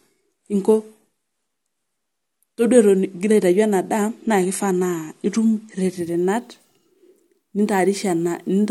todua eton egira aitayu ena daa naa kifaa itum irerenat nintaarisha